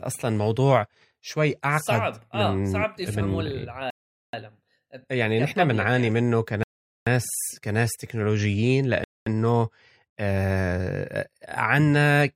اصلا موضوع شوي اعقد صعب اه صعب تفهمه العالم يعني نحن بنعاني يعني؟ منه كناس كناس تكنولوجيين لانه آه عنا